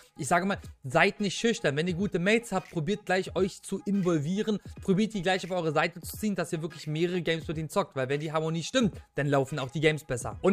ich sage mal, seid nicht schüchtern, wenn ihr gute Mates habt, probiert gleich euch zu involvieren, probiert die gleich auf eure Seite zu ziehen, dass ihr wirklich mehrere Games mit ihnen zockt, weil wenn die Harmonie stimmt, dann laufen auch die Games besser. Und